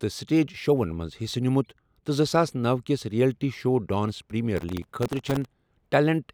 تہٕ سٹیج شووَن منٛز حِصہٕ نِمُت تہٕ زٕساس نوَ کِس reality show dance premier league خٲطرٕ چھٮ۪ن ٹیلنٹ